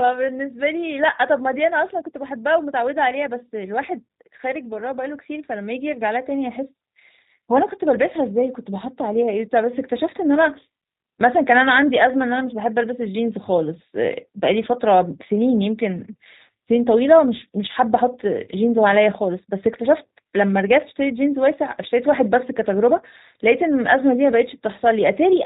فبالنسبه لي لا طب ما دي انا اصلا كنت بحبها ومتعوده عليها بس الواحد خارج براها بقاله كتير فلما يجي يرجع لها تاني يحس هو انا كنت بلبسها ازاي كنت بحط عليها ايه بتاع بس اكتشفت ان انا مثلا كان انا عندي ازمه ان انا مش بحب البس الجينز خالص آه، بقالي فتره سنين يمكن سنين طويله مش مش حابه احط جينز عليا خالص بس اكتشفت لما رجعت اشتريت جينز واسع اشتريت واحد بس كتجربه لقيت ان الازمه دي ما بقتش بتحصل لي اتاري